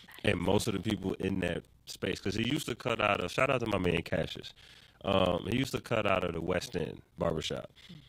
and most of the people in that space because he used to cut out of. Shout out to my man Cassius. Um, he used to cut out of the West End barbershop,